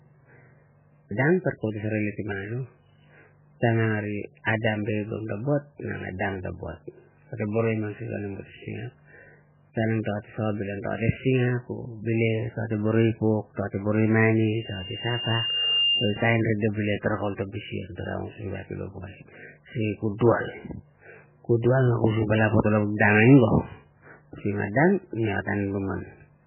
Dang parik kata serei le ti manganu. Tang ang a ri adam ve eve kilung ta buat, nang a dang te buat. Kate boro i mang sikei a nem kate singak. Tan ang ta kate saka bilan, ta kate singak o bile, ta kate boro i pok, kate boro i money, tara te suffer, poi rede bile tara ka ol ta bisi an, tara aungos ri vap i lovongai. Sikei ku dual, du dual na ku using palau na potol a vuk dang ang ingo, using a dang nia kate anutuman.